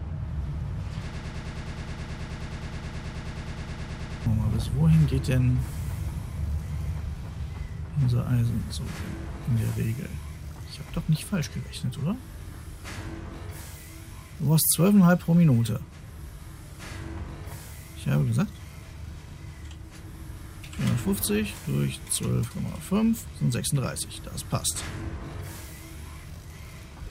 wir mal, bis wohin geht denn unser Eisen so in der Regel. Ich habe doch nicht falsch gerechnet, oder? Du brauchst 12,5 pro Minute. Ich habe gesagt. 450 durch 12,5 sind 36. Das passt.